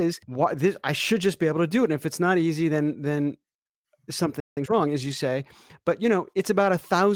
is why this i should just be able to do it and if it's not easy then then something's wrong as you say but you know it's about a thousand